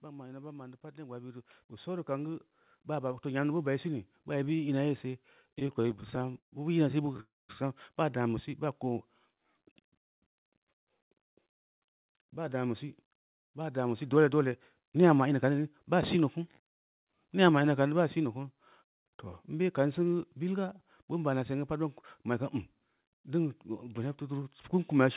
Ban ma’n ina ban ma’n neu pad neb gbaad bid deu bu soreu ka’an geu baa ban to nyammeu bu bai sini, bu bai bu i mi yee see, ei ko i sam bu ī see, ei ko i bu sam, ban daan bu si ba ko n, ban dan bu si ban dan bu si, dole-dole nengna ma ineu kanii baa si’n neu ku, neagna na ineu kani baa sin neu ku, too n be’ kan sin geu bilga bin banma sengeu pad ban ma’n la’m ngm veneb tu furu bin kum